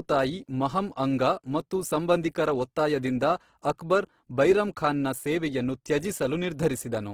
ತಾಯಿ ಮಹಮ್ ಅಂಗಾ ಮತ್ತು ಸಂಬಂಧಿಕರ ಒತ್ತಾಯದಿಂದ ಅಕ್ಬರ್ ಬೈರಮ್ ಖಾನ್ ನ ಸೇವೆಯನ್ನು ತ್ಯಜಿಸಲು ನಿರ್ಧರಿಸಿದನು.